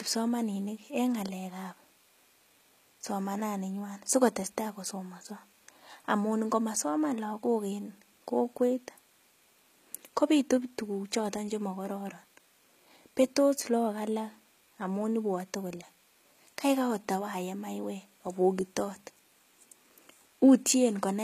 kipsomaninik eng ng'alek ap somanani nywan sikotestai kosomonso amun ngomasoman lakok en kokwet kopitu tukuk choton chemokororon petos laak alak amun ipwotei kole kaikai awaye mywek apokitot utien konai